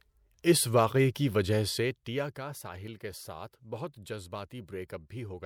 اس واقعے کی وجہ سے ٹیا کا ساحل کے ساتھ بہت جذباتی بریک اپ بھی ہو